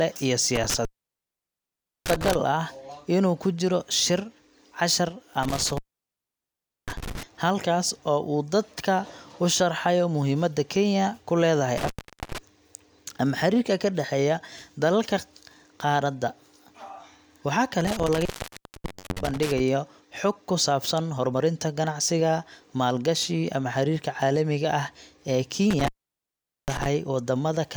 iyo siyaasadeed. ah inuu ku jiro shir, cashar ama halkaas oo uu dadka u sharxayo muhiimadda Kenya ku leedahay ama xiriirka ka dhexeeya dalalka qaaradda. Waxa kale bandhigayo xog ku saabsan horumarinta ganacsiga, maalgashi, ama xiriirka caalamiga ah ee Kenya leedahay waddamada